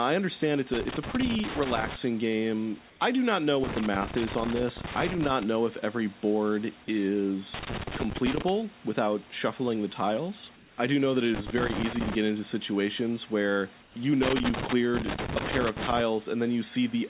I understand it's a it's a pretty relaxing game. I do not know what the math is on this. I do not know if every board is completable without shuffling the tiles. I do know that it is very easy to get into situations where you know you've cleared a pair of tiles and then you see the